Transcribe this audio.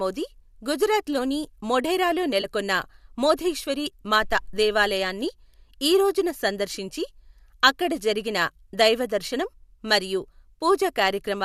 మోదీ గుజరాత్ లోని మొఢేరాలో నెలకొన్న మొధేశ్వరి మాత దేవాలయాన్ని ఈ రోజున సందర్శించి, అక్కడ జరిగిన దైవ దర్శనం మరియు పూజ కార్యక్రమాలలో